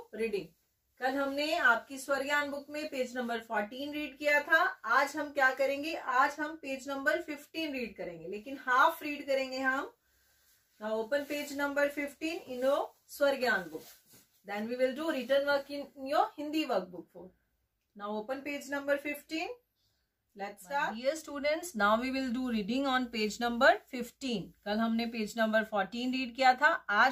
Reading कल हमने आपकी स्वरज्ञान बुक में पेज नंबर फोर्टीन रीड किया था आज हम क्या करेंगे आज हम पेज नंबर फिफ्टीन रीड करेंगे लेकिन हाफ रीड करेंगे हम open page number fifteen in your स्वरज्ञान book then we will do written work in your Hindi work book four Now open page number 15. Let's start. My dear students, now we will do reading on page number 15. कल हमने page number 14 read किया था आज